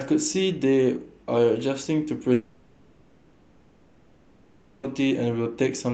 could see they are adjusting to prison difficulty and will take some